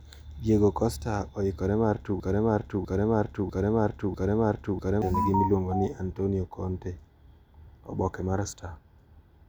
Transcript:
Diego Costa oikore mar tugo jatendgi miluongo ni Antonio Conte(oboke mar star).